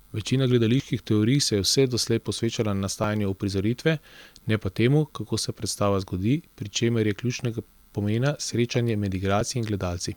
Večina gledaliških teorij se je vse doslej posvečala nastajanju uprizoritve, ne pa temu, kako se predstava zgodi, pri čemer je ključnega pomena srečanje med igralci in gledalci.